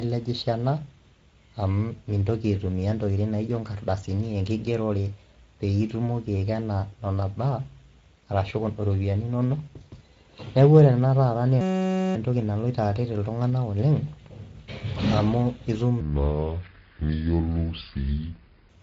nemelejisho ena amu mintoki aitumia intokitin naijio inkardasini enkigerore peyie itumoki aikena nona baa arashu iropiyiani inonok neku ore ena taata nentoki naloito aret iltung'anak oleng amu itum naa niyiolou sii